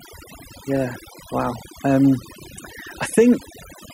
Yeah. Wow. Um, I think